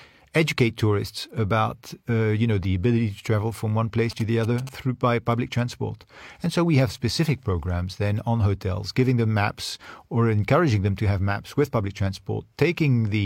educate tourists about uh, you know the ability to travel from one place to the other through by public transport. And so we have specific programs then on hotels, giving them maps or encouraging them to have maps with public transport, taking the